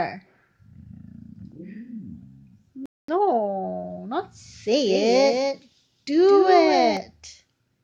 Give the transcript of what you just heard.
No, not say it. Do it.